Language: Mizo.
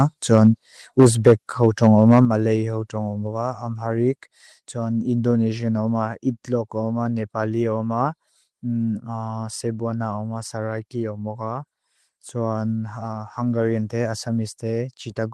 Uzbek, Malay, Amharic, Indonesian, Iplok, Nepali, Tibetan.